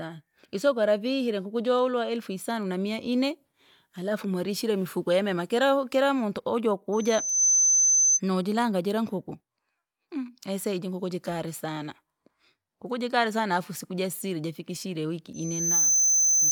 sana. isokola vihile nkuku jawulwa elfu isanu na mia ine, alafu mwarishire mifuko yamema kira kira muntu ojakuja, nojilanga jira nkuku, aisee iji nkuku jikari sana, nkuku jikari saana alafu sikujasiri jafikishire wiki ine naa, hintu